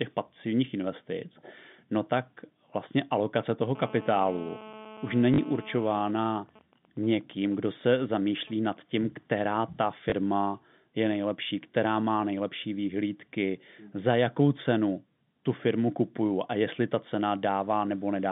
těch pasivních investic, no tak vlastně alokace toho kapitálu už není určována někým, kdo se zamýšlí nad tím, která ta firma je nejlepší, která má nejlepší výhlídky, za jakou cenu tu firmu kupuju a jestli ta cena dává nebo